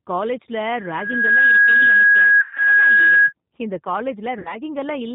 காலேஜ்ல ராகிங் எல்லாம் இருக்கும்னு நெனச்சேன் பரவாயில்லையே இந்த காலேஜ்ல ராகிங் எல்லாம்